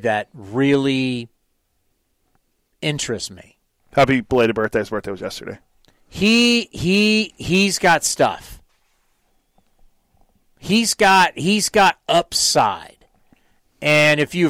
that really interests me. Happy belated birthday! His birthday was yesterday. He he he's got stuff. He's got he's got upside. And if you've